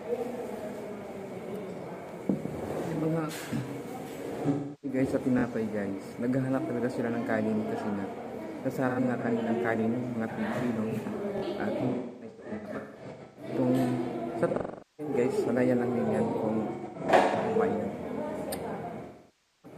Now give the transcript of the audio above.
guys sa tinapay guys. Naghahanap talaga sila ng kanin kasi na nasanay nga tayo ng kanin ng mga Pilipino at hindi sanay sa tinapay. Kung sa tao lang kasi yan guys, sanayan lang din yan kung kumain uh, tinapay